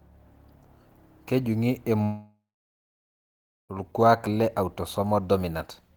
Kejungi tokuak le autosomal dominant.